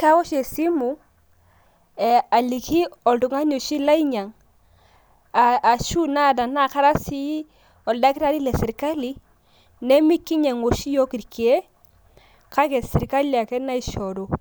Kaosh esimu aliki oltung`ani oshi lainyiang, ashu naa tenaa kara sii oldakitari le sirkali nemekinyiang`u oshi iyiok ilkiek kake sirkali ake naishoru